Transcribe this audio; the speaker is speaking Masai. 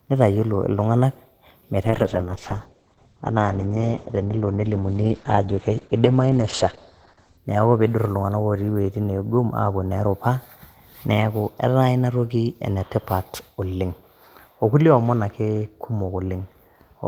neitayiolo iltunganak metereranata. anaa ninye tenelo nelimuni aajo kidimayu nesha. neeku pee idur iltunganak otii iwuejitin neegum aapuo ineerupa, neeku etaa ina toki enetipat oleng. okulie omon ake kumok oleng